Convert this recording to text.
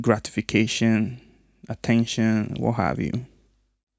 gratification, attention, what have you.